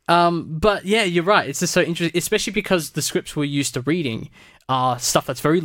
Um, but yeah, you're right. It's just so interesting, especially because the scripts we're used to reading are stuff that's very